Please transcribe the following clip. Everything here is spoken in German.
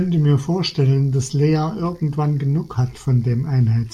könnte mir vorstellen, dass Lea irgendwann genug hat von dem Einheitsbrei.